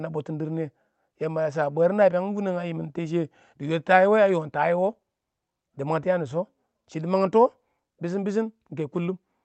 butting dir niyɛ Yamba a sha bwebir nabiyang wunang a lang tɛa shiyo iɪng wɪɪn dɪ tays wɪɪn a fankuwɪ tays wɪɪn dɪ mangtɔ yaam dɪ shɪ iɪng dɪ mangtɔ bɪshɪn bɪshɪn iɪng keshɪ dɪ